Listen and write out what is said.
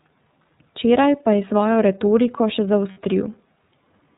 Včeraj pa je svojo retoriko še zaostril.